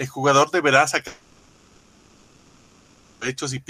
el jugador deberá sacar hechos y